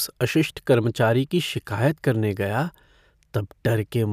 अशिष्ट कर्मचारी की शिक़ायत करने गया तब डर के